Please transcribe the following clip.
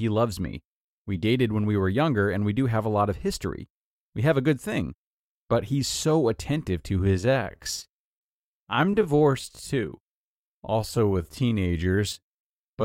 he loves me. We dated when we were younger, and we do have a lot of history. We have a good thing. But he's so attentive to his ex. I'm divorced too, also with teenagers,